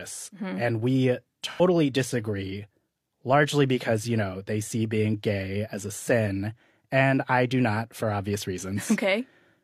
mm-hmm. and we totally disagree, largely because, you know, they see being gay as a sin, and I do not for obvious reasons. Okay.